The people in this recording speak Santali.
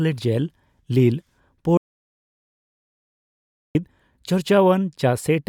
ᱡᱮᱹᱞ, ᱞᱤᱞᱼᱯᱳᱲ ᱞᱟᱜᱤᱫ ᱪᱚᱨᱪᱟᱣᱟᱱ ᱪᱟ ᱥᱮᱹᱴ